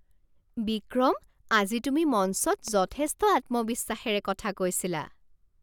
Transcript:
বিক্ৰম! আজি তুমি মঞ্চত যথেষ্ট আত্মবিশ্বাসৰে কথা কৈছিলা!